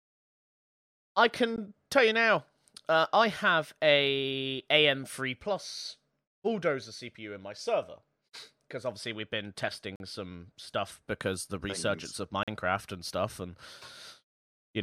I can tell you now, uh, I have a AM3 Plus bulldozer CPU in my server because obviously we've been testing some stuff because the resurgence of Minecraft and stuff, and you